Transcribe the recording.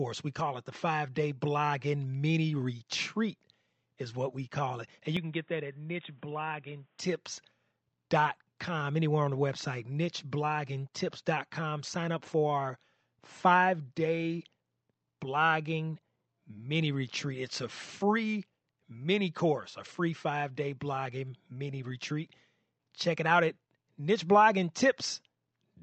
course. We call it the five day blogging mini retreat, is what we call it. And you can get that at nichebloggingtips.com, anywhere on the website, nichebloggingtips.com. Sign up for our five day blogging mini retreat. It's a free mini course, a free five day blogging mini retreat. Check it out at nichebloggingtips.com.